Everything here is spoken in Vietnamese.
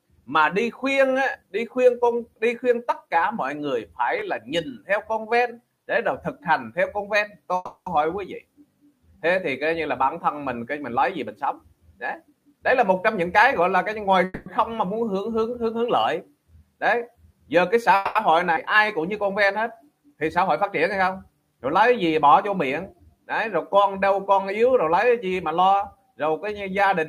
mà đi khuyên đi khuyên con đi khuyên tất cả mọi người phải là nhìn theo con ven để đầu thực hành theo con ven tôi hỏi quý vị thế thì coi như là bản thân mình cái mình lấy gì mình sống đấy đấy là một trong những cái gọi là cái ngoài không mà muốn hướng hướng hướng hướng lợi đấy giờ cái xã hội này ai cũng như con ven hết thì xã hội phát triển hay không rồi lấy gì bỏ vô miệng đấy rồi con đâu con yếu rồi lấy cái gì mà lo rồi cái như gia đình